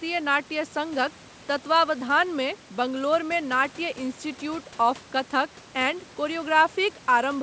नाट्य सङ्घक तत्वावधानमे बङ्गलोरमे नाट्य इन्स्टिट्यूट आफ कथक एण्ड कोरियोग्राफीक आरम्भ